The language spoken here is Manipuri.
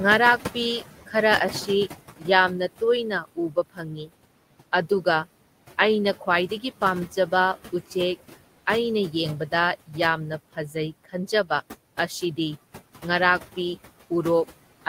ꯉꯥꯔꯥꯛꯄꯤ ꯈꯔ ꯑꯁꯤ ꯌꯥꯝꯅ ꯇꯣꯏꯅ ꯎꯕ ꯐꯪꯏ, ꯑꯗꯨꯒ ꯑꯩꯅ ꯈ꯭ꯋꯥꯏꯗꯒꯤ ꯄꯥꯝꯖꯕ ꯎꯆꯦꯛ ꯑꯩꯅ ꯌꯦꯡꯕꯗ ꯌꯥꯝꯅ ꯐꯖꯩ ꯈꯟꯖꯕ ꯑꯁꯤꯗꯤ ꯉꯥꯔꯥꯛꯄꯤ, ꯎꯔꯣꯛ